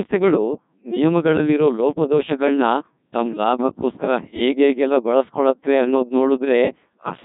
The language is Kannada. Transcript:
ಸಂಸ್ಥೆಗಳು ನಿಯಮಗಳಲ್ಲಿರೋ ಲೋಪದೋಷಗಳ್ನ ತಮ್ ಲಾಭಕ್ಕೋಸ್ಕರ ಹೇಗೇಗೆಲ್ಲ ಬಳಸ್ಕೊಳತ್ವೆ ಅನ್ನೋದ್ನೋಡುದ್ರೆ